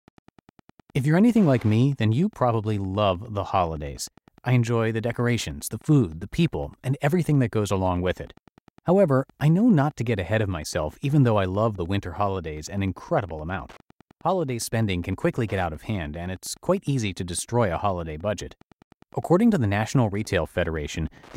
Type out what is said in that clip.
If you're anything like me, then you probably love the holidays. I enjoy the decorations, the food, the people, and everything that goes along with it. However, I know not to get ahead of myself, even though I love the winter holidays an incredible amount. Holiday spending can quickly get out of hand, and it's quite easy to destroy a holiday budget. According to the National Retail Federation, the